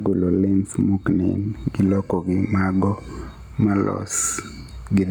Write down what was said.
golo lens moknen gi loko gi mago molos gi